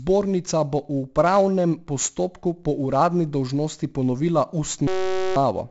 Zbornica bo v upravnem postopku po uradni dolžnosti ponovila ustno obravnavo.